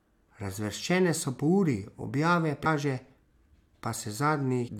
Razvrščene so po uri objave, prikaže pa se zadnjih